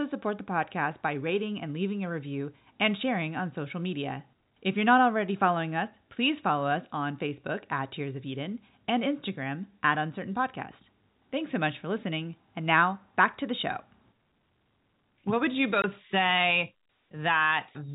support the podcast by rating and leaving a review and sharing on social media. If you're not already following us, please follow us on Facebook at Tears of Eden and Instagram at Uncertain Podcast. Thanks so much for listening. And now back to the show. What would you both say that